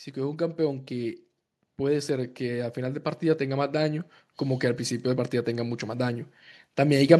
si coges un campeón que puede ser que al final de partida tenga más daño, como que al principio de partida tenga mucho más daño. También hay